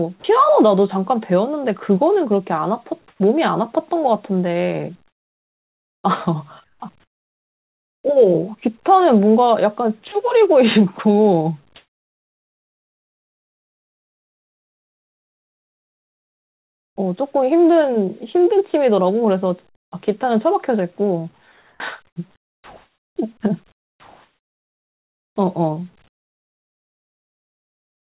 피아노 나도 잠깐 배웠는데 그거는 그렇게 안 아팠, 몸이 안 아팠던 것 같은데. 어, 기타는 뭔가 약간 쭈그리고 있고, 어, 조금 힘든, 힘든 춤이더라고. 그래서 아, 기타는 처박혀져 있고, 어, 어.